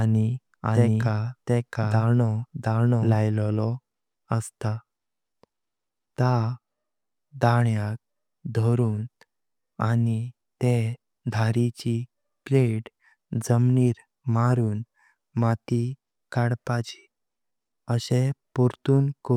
आनी तेका दानो लैलोलो असता। त्या दाण्याक धारण आनी ते धारीची प्लेट जमीर मारून मठी कडपाची अशे पार्टून